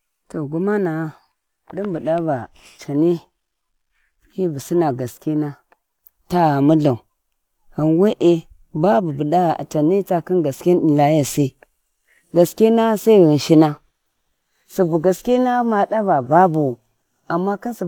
To gwamana din bu dava cani hi bu Sinna gaskhuna ta mulkau ghan wee babu dawa cani takhi gaskini di Layasi gaskina Sai Ghinshina, Suba gaskina ma dava babuwu amma khin subu